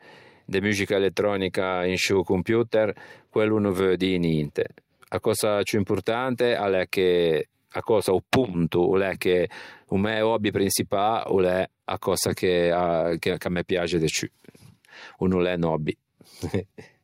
de muxica elettrònica in sciô computer, quello o n'ô veu dî ninte. A cösa ciù importante a l'é che a cösa o ponto o l'é che o mæ hobby prinçipâ o l'é a cösa ch'a me piaxe de ciù. O n'ô l'é un hobby.